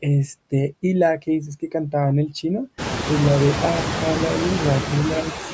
Este, y la que dices que cantaba en el chino es la de ah, I love you like a loud